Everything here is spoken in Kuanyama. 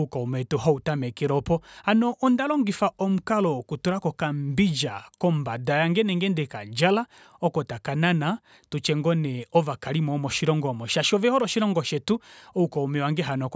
oukaume wetu hautamekele oopo hano ondalongifa omukalo wokutulako okambidja kombada yange nenge ndekadjala oko taka nane tutye ngoo nee ovakalimo vomoshilongo osho shaashi ovehole oshilongo shetu oukaume wange hano